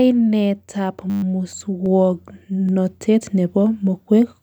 kainetab muswognotet nebo mokwek